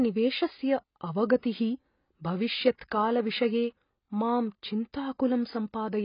उद्यमनिवेशस्य अवगतिः भविष्यत्कालविषये मां चिन्ताकुलं सम्पादयति।